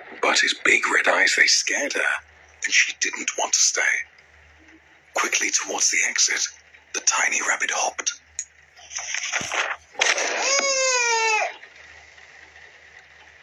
But his big red eyes, they scared her, and she didn't want to stay. Quickly towards the exit, the tiny rabbit hopped.